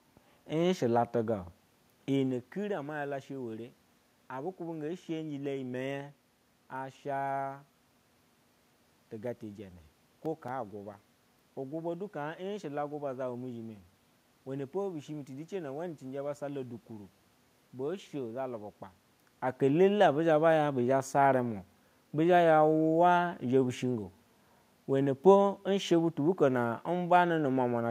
nyeshe cere abihube nje shigi yeme ye usha tiga ti ijenek no ka uguba, uguba duka nyi she la guba zawa mezhimio uwenepo bishi me tideke na wei waje basako dukunu bosho zalu bukpaa, aka lele abuyaba zhe saremun bishaya wa izhe bu shigo wenepo ushe buko ba umbanu numnamua